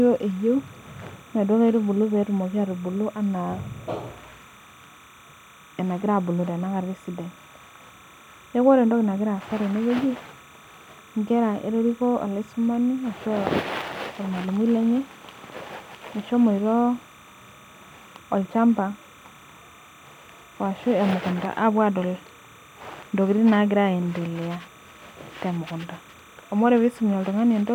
eyieu naduo aitubulu petumoki atubulu ana enagira abuku tanakata esidia neaku ore entoki nagira aasa tene na nkera etoriko olaisumani ashu ormalimui lenye meshomoitoolchamba ashu emukunda apuo adol ntokitin nagira aendelea temukunda